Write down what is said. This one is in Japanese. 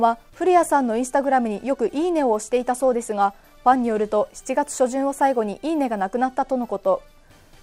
は古谷さんのインスタグラムによくいいねを押していたそうですがファンによると7月初旬を最後にいいねがなくなったとのこと